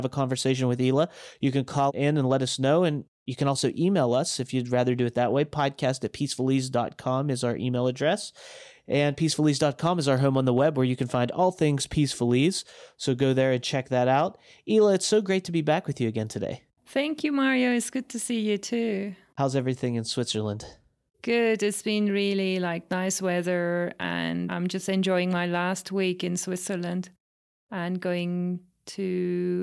a conversation with Ela. You can call in and let us know. And you can also email us if you'd rather do it that way. Podcast at peacefulease.com is our email address. And peacefulease.com is our home on the web where you can find all things Peaceful So go there and check that out. Ela, it's so great to be back with you again today. Thank you, Mario. It's good to see you too. How's everything in Switzerland? Good. It's been really like nice weather, and I'm just enjoying my last week in Switzerland and going to